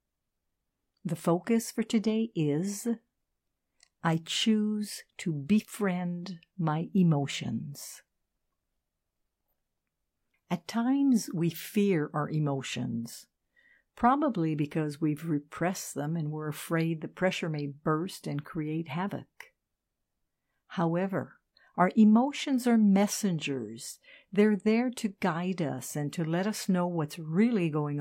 The focus for today is I choose to befriend my emotions. At times we fear our emotions, probably because we've repressed them and we're afraid the pressure may burst and create havoc. However, our emotions are messengers. They're there to guide us and to let us know what's really going